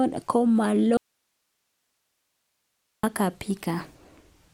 ko ma lo ak kabika."